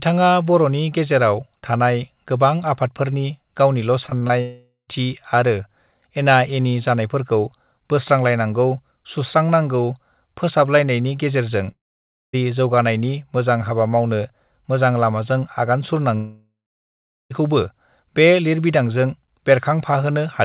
बिथाङा बर नि गेजेराव थानाय गोबां आफादफोरनि गावनिल साननाय सानथि आरो एना एनि जानायफोरखौ बोस्रांलायनांगौ सुस्रांनांगौ फोसाबलायनायनिे गेजेरजों हारि जौगानायनि मोजां हाबा मावनो मोजां लामाजों आगान सुरनांगौनि सानस्रिखौबो बे लिरबिदांजों बेरखांफाहोनो